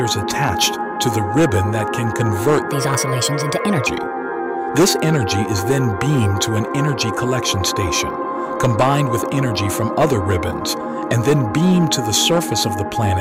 attached to the ribbon that can convert these oscillations into energy. This energy is then beamed to an energy collection station, combined with energy from other ribbons and then beamed to the surface of the planet